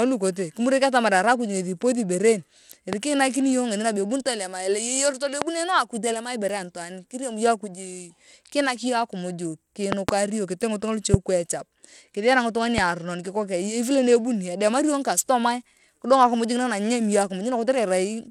ngingoko kimuriak atamar arai akuj ngethi ipothi ibore en ngethi kiinakin iyong ngethi nabo ebuni tolema eyei erot lo ebuneneo akuj tolema ibore anitwaan kiriam iyong akuj kiinaki iyong akimuj kiinukar iyong katee ngitunga luche kwa echap kithiyan ngitunga niaronon eyei vile ebuni akuj kidemari iyong ngikastomae kidong akimuj ngina kotere arai